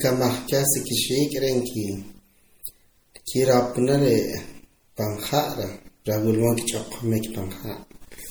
nkamaj keh sa kixiik' reh nkiropana pan ha' reh wula mood nkich'oq ajamik pan ha'